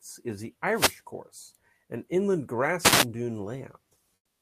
is the Irish Course, an inland grass-and-dune layout.